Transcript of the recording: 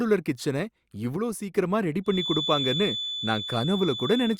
modular கிட்சன இவ்ளோ சீக்கிரமா ரெடிபண்ணி கொடுப்பாங்கன்னு நான் கனவுலகூட நெனைச்சு